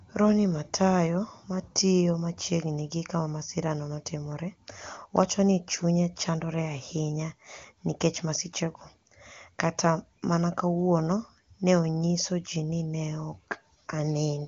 Roniniy Matayo, matiyo machiegnii gi kama masirano notimoree, wacho nii chuniye chanidore ahiniya niikech masichego: 'Kata mania kawuono, ni e niyiso ji nii ni e ok aniinido.